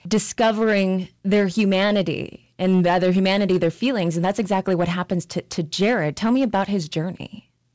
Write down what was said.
discovering their humanity and their humanity, their feelings. And that's exactly what happens to, to Jared. Tell me about his journey.